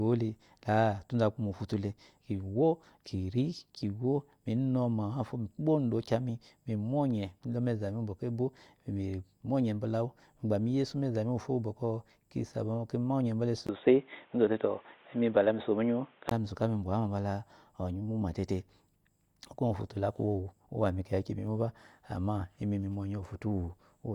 boole a-a tude aku mofutule kiwo kiri kiwo kinma mafo mukpodo leyami mimyɔye umaza uwu bɔkɔ ebo mimyɔye mbalawu mi gba miyese ume mi uwu fo bɔkɔ kisaba kimyɔnye mbala esu soseyi mizɔte tɔ imi ba lami so munyiwu kami so ka mibyawuma mbala onye imuma tete kuwo nga ofutu ele aku uwami kɛɛki mi moba ama im minye uwu ofutu uwu